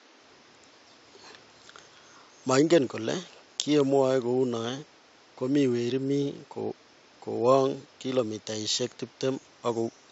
Maingen kole kiyemwoe kounoe komii weriii mi kowook kilomitaishe tiptem